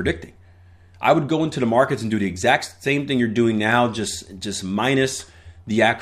predicting. I would go into the markets and do the exact same thing you're doing now, just just minus the